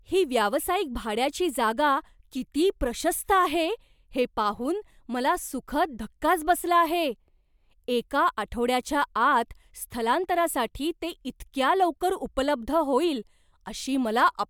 ही व्यावसायिक भाड्याची जागा किती प्रशस्त आहे हे पाहून मला सुखद धक्काच बसला आहे. एका आठवड्याच्या आत स्थलांतरासाठी ते इतक्या लवकर उपलब्ध होईल अशी मला